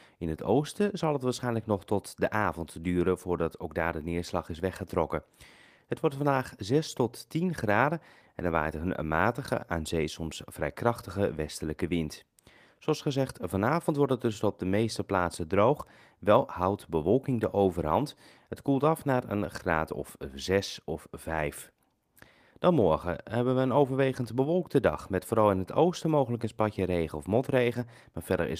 In het oosten zal het waarschijnlijk nog tot de avond duren voordat ook daar de neerslag is weggetrokken. Het wordt vandaag 6 tot 10 graden en er waait een matige, aan zee soms vrij krachtige westelijke wind. Zoals gezegd, vanavond wordt het dus op de meeste plaatsen droog. Wel houdt bewolking de overhand. Het koelt af naar een graad of 6 of 5. Dan morgen hebben we een overwegend bewolkte dag met vooral in het oosten mogelijk een spatje regen of motregen, maar verder is